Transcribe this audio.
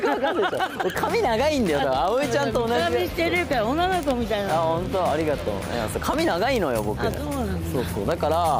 乾かすでしょ髪長いんだよ葵ちゃんと同じ髪してるから女の子みたいなあ本当ありがとういや髪長いのよ僕そうそうそうだから、